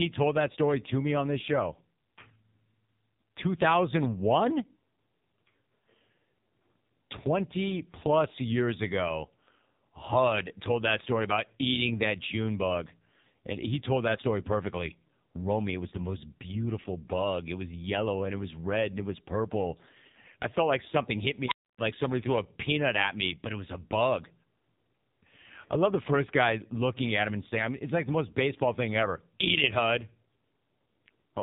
he told that story to me on this show? 2001? 20 plus years ago. Hud told that story about eating that June bug, and he told that story perfectly. Romy, it was the most beautiful bug. It was yellow and it was red and it was purple. I felt like something hit me like somebody threw a peanut at me, but it was a bug. I love the first guy looking at him and saying, I mean, it's like the most baseball thing ever. Eat it, Hud. Oh,